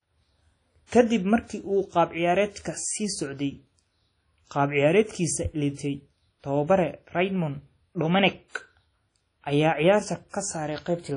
Ka dib markii uu qaab ciyaareedka sii socday qaab ciyaareedkiisa liitay, tababare Raymond Domenech ayaa ciyaarta ka saaray qeybtii